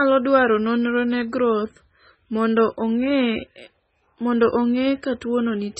nyalo dwaro nonro ne groth mondo ong'e ka tuono